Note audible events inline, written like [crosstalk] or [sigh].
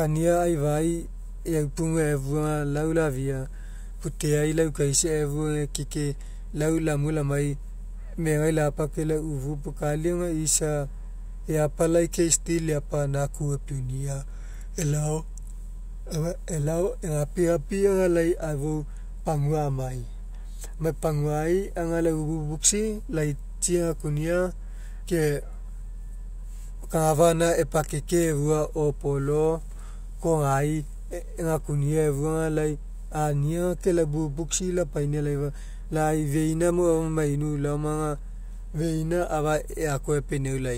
kania aifai eaupugua efua lau lafia feai laukaisa efua ke ke lau lamue lamai megai lapa ke lau ufu pukali aga isa eapalai kai still eapa naku epiunia elao [unintelligible] elao egapigapi aga lai fou pagua amai. Amai paguai aga lau ufu puksy laitsi egakunia ke kagafa gaina epakeke efua opolo kogai egakunia efua aga lai ania ke lai pupu puksy lapainia laifa lau feina mo afa maiu laoma aga feina afa eakoaua epeniau